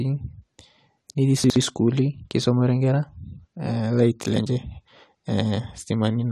netii si skuuli keisomore nkera lait lenche stimani